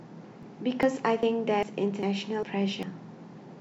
because I think there's international pressure